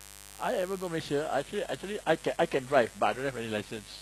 I ever go Malaysia I actually actually I I can drive but I don't have any license